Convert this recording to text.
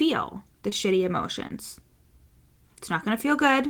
feel the shitty emotions. It's not going to feel good,